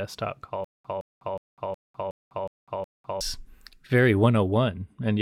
desktop calls. that's very 101 and